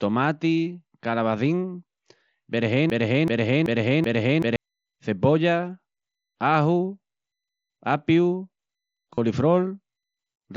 tomati, calabacín, berejena, cebolla, aju, apiu, colifrol,